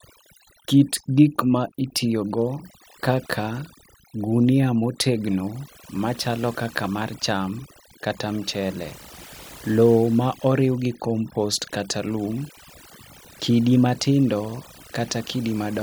Kit gik ma itiyogo kaka gunia motegno, machalo kaka mar cham, kata mchele. Lowo ma oriw gi compost kata lum, kidi matindo kata kidi